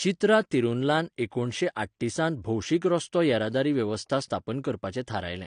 चित्रा तिरुनलान एकुणशे आठ्तीसांत भौशीक रस्तो येरादारी वेवस्था स्थापन करपाचें थारायलें.